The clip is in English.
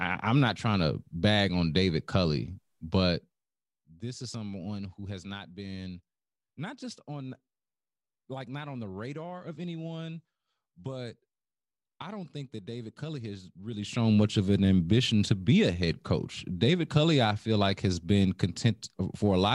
I, I'm not trying to bag on David Culley, but this is someone who has not been not just on like not on the radar of anyone, but I don't think that David Culley has really shown much of an ambition to be a head coach. David Culley, I feel like, has been content for a lot